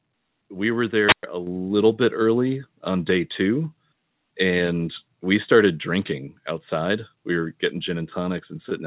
we were there a little bit early on day 2 and we started drinking outside. We were getting gin and tonics and sitting